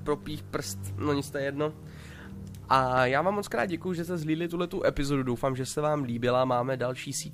propích prst, no nic to je jedno. A já vám moc krát děkuji, že jste zlídli tuhle tu epizodu. Doufám, že se vám líbila. Máme další